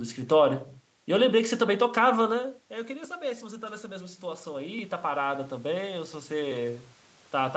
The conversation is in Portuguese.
escritório. E eu lembrei que você também tocava, né? Eu queria saber se você tá nessa mesma situação aí, tá parada também, ou se você tá, tá